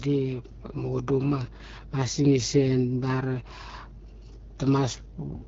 vede moxo da ma sinisang tamas